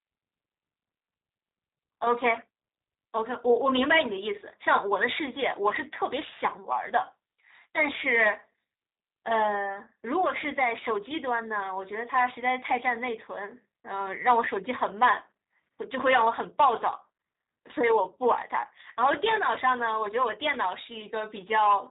o k OK，我我明白你的意思。像《我的世界》，我是特别想玩儿的，但是。呃，如果是在手机端呢，我觉得它实在太占内存，嗯、让我手机很慢，我就会让我很暴躁，所以我不玩它。然后电脑上呢，我觉得我电脑是一个比较